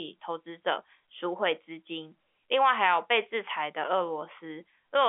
益投资者赎回资金。另外，还有被制裁的俄罗斯，俄罗